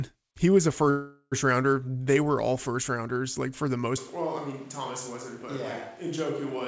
he was a first rounder. They were all first rounders, like for the most. Well, I mean Thomas wasn't, but yeah. like Njoku was, Howard was,